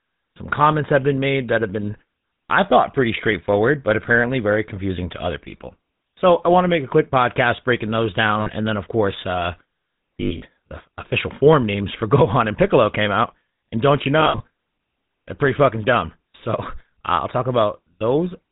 some comments have been made that have been I thought pretty straightforward but apparently very confusing to other people. So I want to make a quick podcast breaking those down and then of course uh the, the official form names for Gohan and Piccolo came out and don't you know they're pretty fucking dumb. So I'll talk about those